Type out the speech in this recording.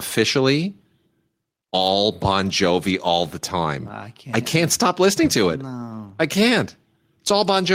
officially all Bon Jovi all the time. I can't. I can't stop listening to it. No. I can't. It's all Bon